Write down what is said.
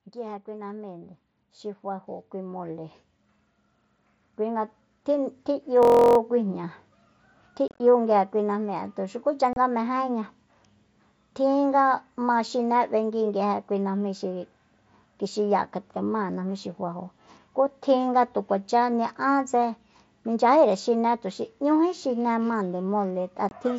nguije kui najmínde xi fajo kui mole kui nga tji- tji'yu kui jña tji'yu nguije kui najmí'e ja tu xukucha nga mejéña tjininda ma xiné b'engui nguije kui najmí xi kixiyáa kjat'emáa najmí xi fajo ku tjin nga tu kuachá ña'átse minchyajíre xine tuxi 'ñújí xine máande mole ngat'a tjin